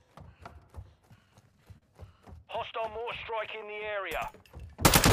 Hostile mortar strike in the area.